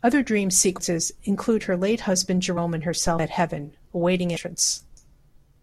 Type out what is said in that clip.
Other dream sequences include her late husband Jerome and herself at Heaven, awaiting entrance.